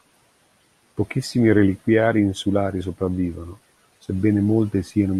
Pochissimi reliquiari insulari sopravvivono, sebbene molti siano